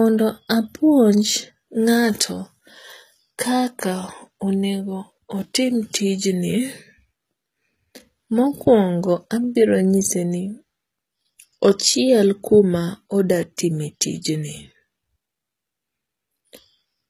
Mondo apuonj ngato kaka onego otim tijni. Mokuongo abiro ng'ise ni ochiel kuma odwa time tijni.,obed